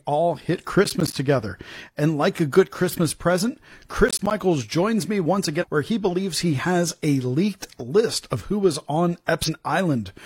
all hit Christmas together. And like a good Christmas present, Chris Michaels joins me once again where he believes he has a leaked list of who was on Epstein Island.